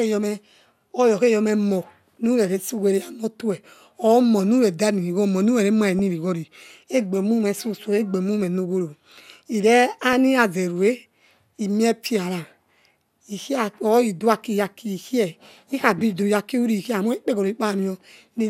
oya okho yomeh moh nurelasuweleh or anotuehe or moh nuredanisi kho or nurelamalenilikho le egbemumeh so so egbe mumeh nokho lo ile anyazerue emie fiowala or iduakiyaki ikheho akhabiduyaki ikhu luekhelu amo ekpekholo ekpamehor nira